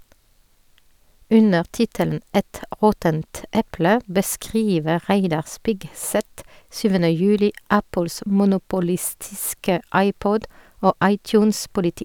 Under tittelen «Et råttent eple» beskriver Reidar Spigseth 7. juli Apples monopolistiske iPod- og iTunes-politikk.